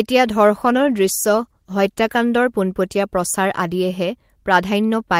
এতিয়া ধৰ্ষণৰ দৃশ্য হত্যাকাণ্ডৰ পোনপটীয়া প্ৰচাৰ আদিয়েহে প্ৰাধান্য